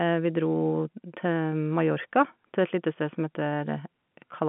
Vi dro til Mallorca, til et lite sted som heter Cala